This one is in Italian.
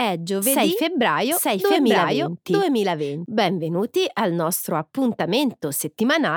È giovedì 6 febbraio 2020. Benvenuti al nostro appuntamento settimanale